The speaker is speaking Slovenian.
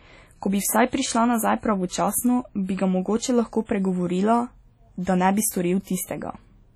Ko bi vsaj prišla nazaj pravočasno, bi ga mogoče lahko pregovorila, da ne bi storil tistega.